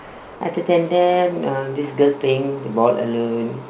other than that uh this girl playing the ball alone